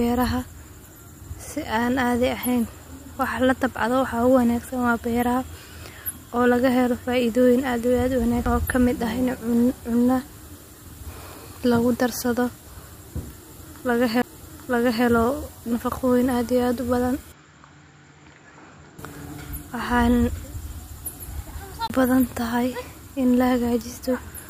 beeraha si aan caadi eheen, waxa latabcado waxa uwanagsan waa beeraha oo laga helo faidoyin aad iyo aad ubadan, laga helo nafaqoyiin aad iyo aad ufara badan, waxeey ubadan tahay in lahaagajisto